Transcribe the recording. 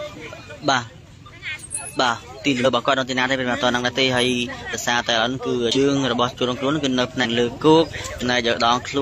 បាទបាទទីរបស់គាត់នៅទីណាទេវាមិនតនឹងទេហើយរសារតែឥឡូវគឺើងរបស់ជួរក្នុងខ្លួនគឺនៅផ្ងលើគោកណែកដងខ្លួ